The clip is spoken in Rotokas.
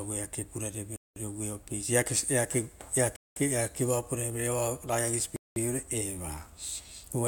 apeisi eake purarevere o eakeva oa purarevere ouragai ageage sipievere uva